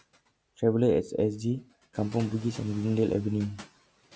Traveller At S G Kampong Bugis and Greendale Avenue